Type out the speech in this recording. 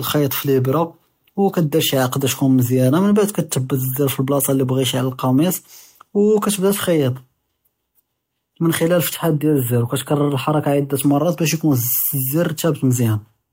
אלכּירט פלאיבּרה וכּדיר שי עקדה תכון מזיאנה, מבּעד ככתבת אלזר פי לבּלאצע לי בע'ית עלא אלכּמיס, וכתבּדא תכּ'יט מן ח'לאל פתחת דיאל אלזר וכתכּרר אלחרכּה עדה מרּאת באש יכון אלזר תאבּת מזיאן.